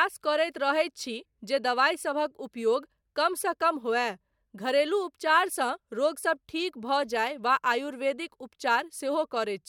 करैत रहैत छी जे दवाइ सभक उपयोग कमसँ कम होअय, घरेलू उपचारसँ रोगसब ठीक भऽ जाय वा आयुर्वेदिक उपचार सेहो करैत